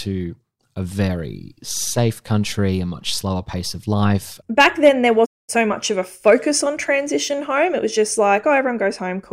to a very safe country, a much slower pace of life? Back then, there wasn't so much of a focus on transition home. It was just like, oh, everyone goes home,